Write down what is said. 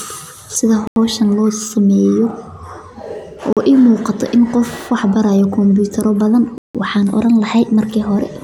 sitha losameyo hoshan